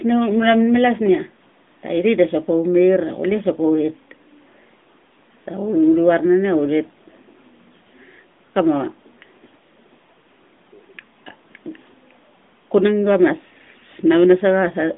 un mathamun mala chasnia. Sa ithik dasa upe umair ia ithik dasa upe umet. Sa uni var nana ia uthet. Kama kunangga ma na vana sacha